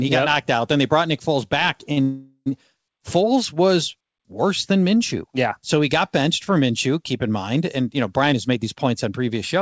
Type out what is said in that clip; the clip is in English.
He yep. got knocked out. Then they brought Nick Foles back, and Foles was worse than Minshew. Yeah. So he got benched for Minshew. Keep in mind, and you know, Brian has made these points on previous